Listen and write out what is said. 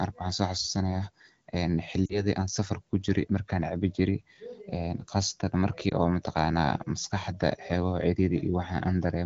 arko waxan soo xasuusanaya en xiliyadi an safarka kujiro markan caabi jire en qaasatan markii oo mataqana maskaxda woxoga caariri iyo wax an dareemo